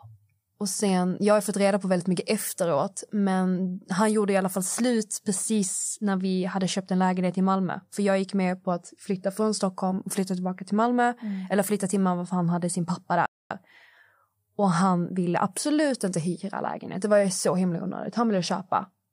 Och sen, jag har fått reda på väldigt mycket efteråt, men han gjorde i alla fall slut precis när vi hade köpt en lägenhet i Malmö. För jag gick med på att flytta från Stockholm och flytta tillbaka till Malmö, mm. eller flytta till Malmö för han hade sin pappa där. Och han ville absolut inte hyra lägenhet. Det var ju så himla onödigt. Han ville köpa.